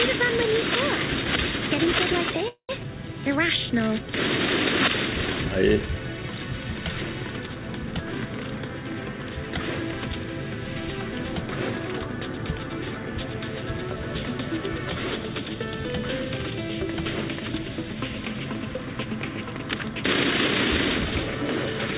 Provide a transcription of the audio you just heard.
Should have run when you saw us. Getting killed like this? Irrational. Aye.